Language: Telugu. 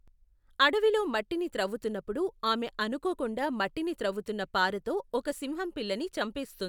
అడవిలో మట్టిని త్రవ్వుతున్నప్పుడు, ఆమె అనుకోకుండా మట్టిని త్రవ్వుతున్న పారతో ఒక సింహం పిల్లని చంపేస్తుంది.